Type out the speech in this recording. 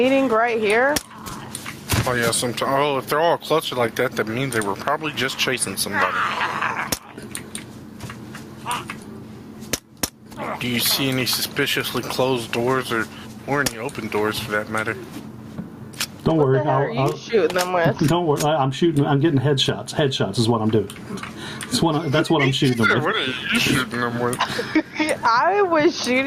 meeting right here? Oh yeah, sometimes. Oh, if they're all clustered like that, that means they were probably just chasing somebody. Do you see any suspiciously closed doors or, or any open doors for that matter? Don't what worry. i are you I'll, shooting them with? Don't worry. I, am shooting. I'm getting headshots. Headshots is what I'm doing. That's what, I, that's what I'm shooting them with. what are you shooting them with? I was shooting